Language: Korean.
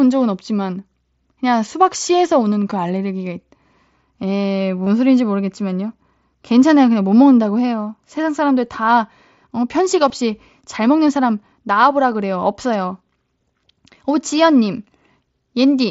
적은 없지만 그냥 수박 씨에서 오는 그 알레르기가 있... 에, 뭔 소리인지 모르겠지만요. 괜찮아요. 그냥 못 먹는다고 해요. 세상 사람들 다 어, 편식 없이 잘 먹는 사람 나와보라 그래요. 없어요. 오지연님, 옌디,